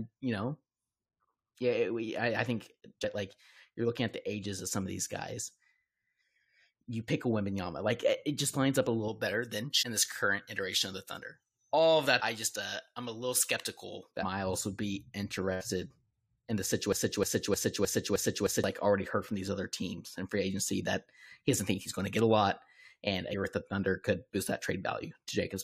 you know, yeah, it, we, I, I think right? Like you're looking at the ages of some of these guys you pick a Wembanyama. Like it just lines up a little better than in this current iteration of the Thunder. All of that I just uh, I'm a little skeptical that Miles would be interested in the situation like already heard from these other teams and free agency that he doesn't think he's going to get a lot. And a year with the Thunder could boost that trade value. To Jacob's